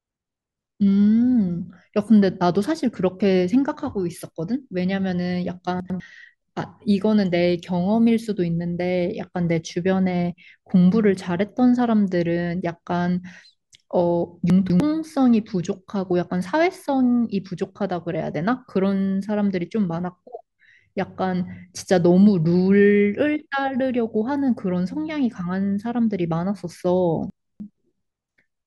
음, 야, 근데 나도 사실 그렇게 생각하고 있었거든? 왜냐면은 약간, 아, 이거는 내 경험일 수도 있는데, 약간 내 주변에 공부를 잘했던 사람들은 약간, 어, 융통성이 부족하고 약간 사회성이 부족하다 그래야 되나? 그런 사람들이 좀 많았고, 약간 진짜 너무 룰을 따르려고 하는 그런 성향이 강한 사람들이 많았었어.